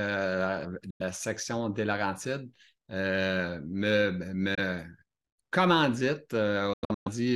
euh, la, section des Laurentides, euh, me, commandite, autrement dit,